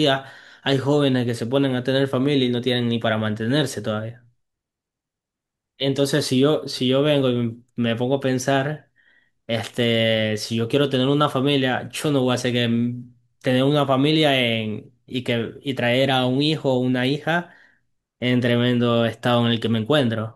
día hay jóvenes que se ponen a tener familia y no tienen ni para mantenerse todavía. Entonces, si yo, si yo vengo y me pongo a pensar. Este, si yo quiero tener una familia, yo no voy a hacer que m- tener una familia en, y que y traer a un hijo o una hija en tremendo estado en el que me encuentro.